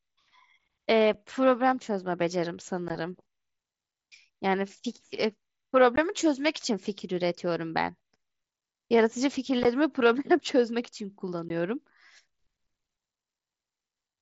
Ee, problem çözme becerim sanırım. Yani fik e, problemi çözmek için fikir üretiyorum ben. Yaratıcı fikirlerimi problem çözmek için kullanıyorum.